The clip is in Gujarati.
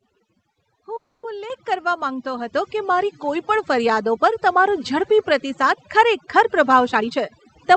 હું ઉલ્લેખ કરવા માંગતો હતો કે મારી કોઈપણ ફરિયાદો પર તમારો ઝડપી પ્રતિસાદ ખરેખર પ્રભાવશાળી છે.